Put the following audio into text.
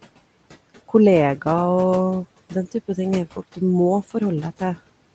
Kolleger og den type ting er jo folk du må forholde deg til